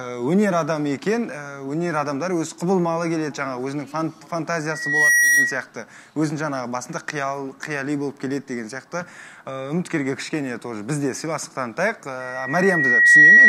өнер адам екен өнер адамдар өз құбылмалы келеді жаңа өзінің фантазиясы болады деген сияқты өзін жаңағы басында қиял қияли болып келеді деген сияқты үміткерге э, кішкене тоже біз де сыйластық танытайық ә, э, да түсінемін